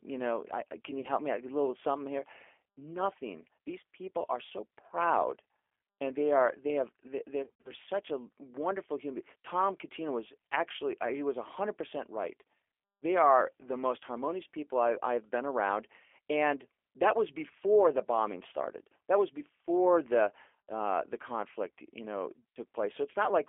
you know, I, can you help me out? A little something here nothing. These people are so proud, and they are they have they're they're such a wonderful human. Tom Catena was actually uh, he was hundred percent right. They are the most harmonious people I, I have been around, and that was before the bombing started. That was before the uh, the conflict, you know, took place. So it's not like